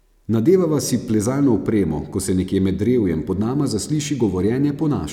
Nadevava si plezalno opremo, ko se nekje med drevjem pod nama zasliši govorjenje po